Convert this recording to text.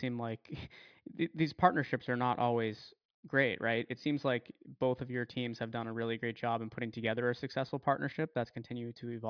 seemed like th- these partnerships are not always great right it seems like both of your teams have done a really great job in putting together a successful partnership that's continued to